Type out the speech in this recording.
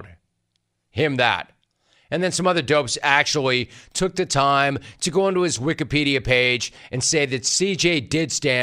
Him that. And then some other dopes actually took the time to go into his Wikipedia page and say that CJ did stand